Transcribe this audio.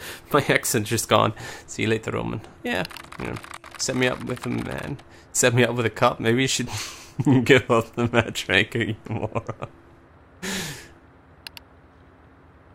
My accent just gone. See you later, Roman. Yeah, you know, set me up with a man. Set me up with a cop. Maybe you should give up the matchmaker, you